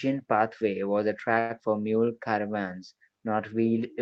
pathway was a track for mule caravans, not wheeled